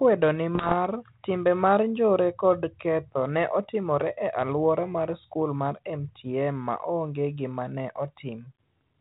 kwedo nimar, timbe mar njore kod ketho ne otimore e aluor mar skul mar MTM,maonge gima ne otim.